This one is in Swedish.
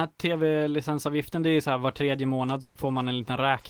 här tv-licensavgiften. Det är så här var tredje månad så får man en liten räkning